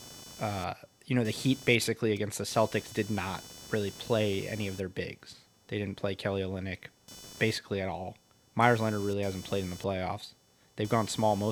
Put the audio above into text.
uh you know, the Heat basically against the Celtics did not really play any of their bigs. They didn't play Kelly Olynyk basically at all. Meyers Leonard really hasn't played in the playoffs. They've gone small most